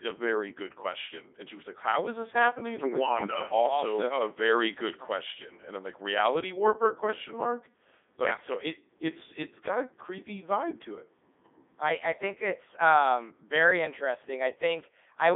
a very good question. And she was like, How is this happening? Like, Wanda. Also, also, a very good question. And I'm like, Reality warper question mark? But yeah. so it it's it's got a creepy vibe to it. I, I think it's um, very interesting. I think I